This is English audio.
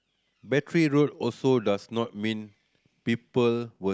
Battery Road also does not mean people were